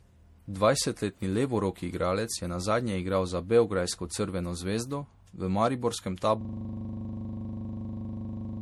Dvajsetletni levoroki igralec je nazadnje igral za beograjsko Crveno zvezdo, v mariborskem Taboru